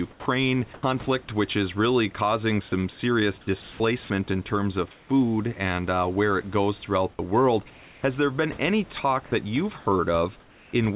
Ukraine conflict, which is really causing some serious displacement in terms of food and uh, where it goes throughout the world. Has there been any talk that you've heard of in